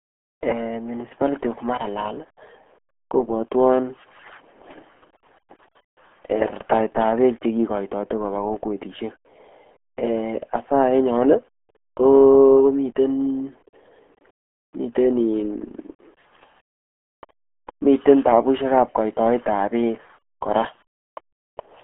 Eeh! Municipality of Maralal kibwatwon ee rartaetab beek chekikoitote koba kokwetisiek. Eeasaen yon komiten in tabusiekab koitoetab beek kora.